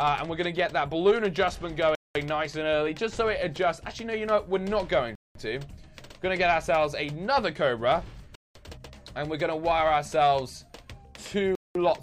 Uh, and we're gonna get that balloon adjustment going nice and early, just so it adjusts. Actually, no, you know, we're not going to. We're gonna get ourselves another Cobra. And we're going to wire ourselves two lots